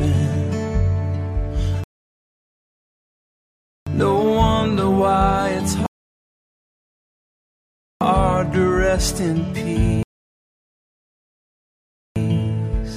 No wonder why it's hard to rest in peace